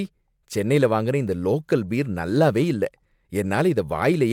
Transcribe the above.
சென்னைல வாங்குன இந்த லோக்கல் பீர் நல்லாவே இல்ல, என்னால இத வாயிலேயே